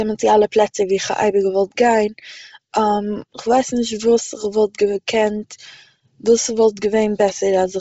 אנקומען צו אלע פלעצער וואו איך האב אייביג געוואלט גיין, איך ווייס נישט וואס איך וואלט געקענט- וואס וואלט געווען בעסער אז